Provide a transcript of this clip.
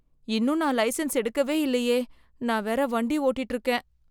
இன்னும் நான் லைசென்ஸ் எடுக்கவே இல்லையே. நான் வேற வண்டி ஓட்டிட்டு இருக்கேன்.